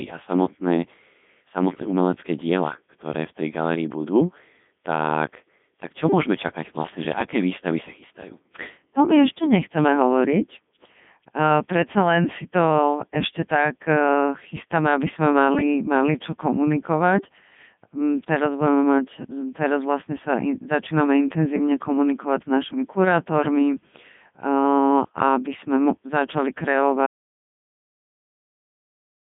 a samotné, samotné umelecké diela, ktoré v tej galerii budú. Tak, tak čo môžeme čakať vlastne, že aké výstavy sa chystajú? To my ešte nechceme hovoriť. E, predsa len si to ešte tak e, chystáme, aby sme mali, mali čo komunikovať teraz budeme mať, teraz vlastne sa in, začíname intenzívne komunikovať s našimi kurátormi, Eh, aby sme začali kreovať